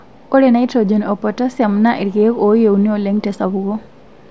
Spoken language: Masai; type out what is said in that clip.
ore nitrogen oo potassium naa irkek oo iyieuni oleng te sapuko